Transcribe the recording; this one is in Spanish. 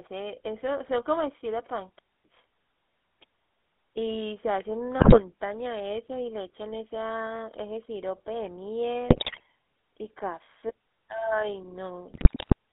hace eso, son como estilo pancakes. Y se hacen una montaña de eso y le echan esa, ese sirope de miel y café. Ay, no.